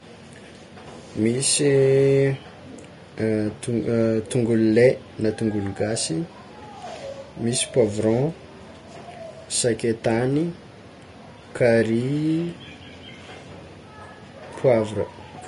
Misy tong- tongolo ley na tongolo gasy, misy poivron, sakaitany, carry, poavra.